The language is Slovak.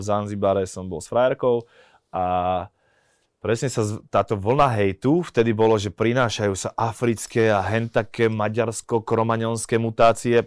v Zanzibare som bol s frajerkou a presne sa táto vlna hejtu, vtedy bolo, že prinášajú sa africké a hentaké maďarsko-kromaňonské mutácie